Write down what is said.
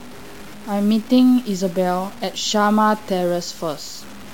I'm meeting Isabel At Shamah Terrace First